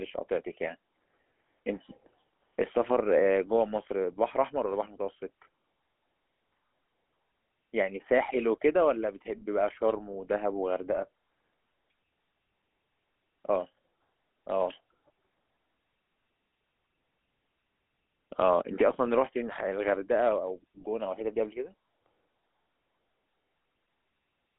معلش قطعتك يعني انت السفر آه، جوه مصر بحر احمر ولا بحر متوسط يعني ساحل وكده ولا بتحبي بقى شرم ودهب وغردقة اه اه اه انت اصلا روحتي نح- الغردقة او جونة او الحتت دي قبل كده